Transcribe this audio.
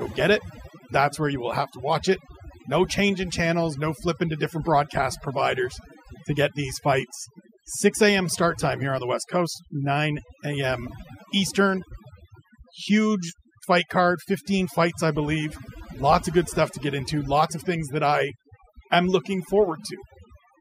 go get it. That's where you will have to watch it. No change in channels, no flipping to different broadcast providers to get these fights. 6 a.m. start time here on the West Coast, 9 a.m. Eastern. Huge fight card, 15 fights, I believe. Lots of good stuff to get into, lots of things that I am looking forward to.